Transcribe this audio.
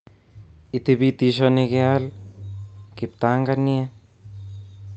Itibitishani keal kiptanganyet